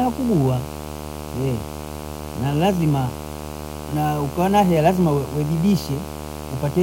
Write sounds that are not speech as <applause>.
kuguha, <hesitation> na nlazima na ukiwa na heya lazima uwajibishe upate